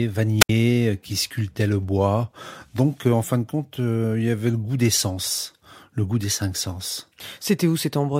vannier, qui sculptait le bois. Donc, euh, en fin de compte, euh, il y avait le goût des sens, le goût des cinq sens. C'était où C'était en